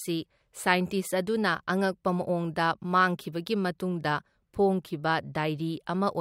ꯑꯁꯤ ꯁꯥꯏꯟꯇꯤꯁ ꯑꯗꯨꯅ ꯑꯉꯛꯄ ꯃꯑꯣꯡꯗ ꯃꯥꯡꯈꯤꯕꯒꯤ ꯃꯇꯨꯡꯗ ꯐꯣꯛꯈꯤꯕ ꯗꯥꯏꯔꯤ ꯑꯃ